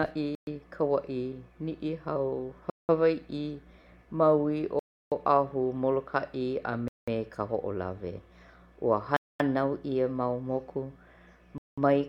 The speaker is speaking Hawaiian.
Kaua'i, Ni'ihau, Hawai'i, Maui, O'ahu, Moloka'i, a me Kaho'olawe. Ua hānau 'ia mau moku mai